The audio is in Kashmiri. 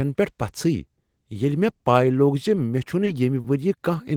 پیٹھ پژٕھے ییٚلہ مےٚ پے لوٚگ ز مےٚ چھنہٕ ییٚمہ ؤریہ کانٛہہ